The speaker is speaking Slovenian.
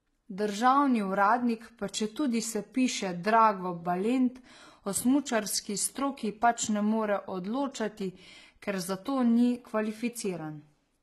Državni uradnik, pa četudi se piše Drago Balent, o smučarski stroki pač ne more odločati, ker za to ni kvalificiran.